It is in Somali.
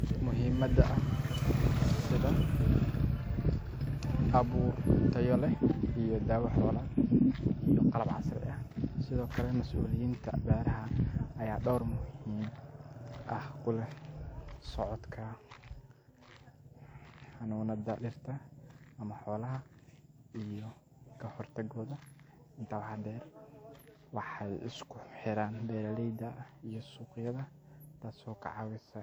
khayraadka dabiiciga ah sida biyaha iyo dhulka beeraha, iyadoo hubinaysa in si waara loo maareeyo si loo sugo mustaqbalka.